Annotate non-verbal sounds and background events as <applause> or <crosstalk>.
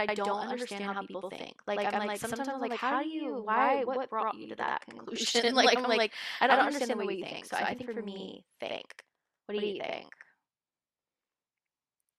I don't understand how people think. Like I'm like sometimes I'm like how do you why what brought you to that conclusion? <laughs> Like I'm like I don't understand the way you think. So I think for me, think. What do you think?